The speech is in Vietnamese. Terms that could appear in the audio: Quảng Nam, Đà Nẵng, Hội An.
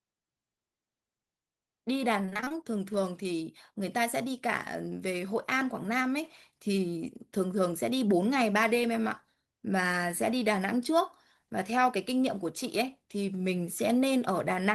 đi Đà Nẵng thường thường thì người ta sẽ đi cả về Hội An Quảng Nam ấy thì thường thường sẽ đi 4 ngày 3 đêm em ạ và sẽ đi Đà Nẵng trước và theo cái kinh nghiệm của chị ấy thì mình sẽ nên ở Đà Nẵng